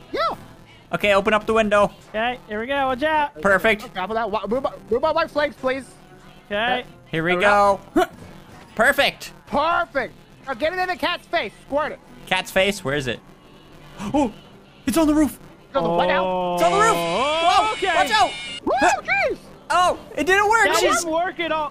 Yeah. Okay, open up the window. Okay, here we go. Watch out. Perfect. Okay, for that. Move my, move my wife's legs, please. Okay. Here we, go. Perfect. Perfect. Now get it in the cat's face. Squirt it. Cat's face? Where is it? Oh, it's on the roof. It's on the, oh. It's on the roof. Oh, Whoa, okay. watch out. Woo, oh, oh, it didn't work. That She's... didn't work at all.